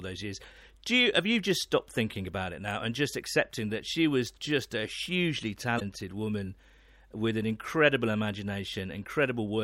those years? Do you have you just stopped thinking about it now and just accepting that she was just a hugely talented woman with an incredible imagination, incredible